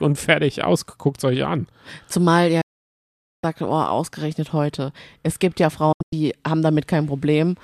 und fertig aus. Guckt euch an. Zumal ja gesagt hat, oh, ausgerechnet heute. Es gibt ja Frauen, die haben damit kein Problem.